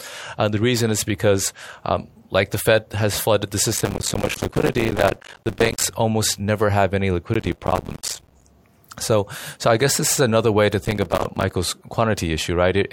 Uh, the reason is because um, like the Fed has flooded the system with so much liquidity that the banks almost never have any liquidity problems. So, so I guess this is another way to think about Michael's quantity issue, right? It,